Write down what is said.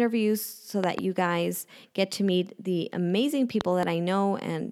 interviews so that you guys get to meet the amazing people that I know and